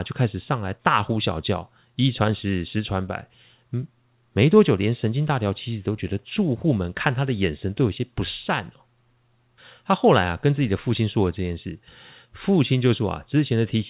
就开始上来大呼小叫，一传十，十传百。嗯，没多久，连神经大条妻子都觉得住户们看他的眼神都有些不善哦。他后来啊跟自己的父亲说了这件事，父亲就说啊，之前的提醒